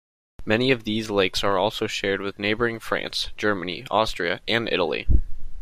Many of these lakes are also shared with neighboring France, Germany, Austria, and Italy.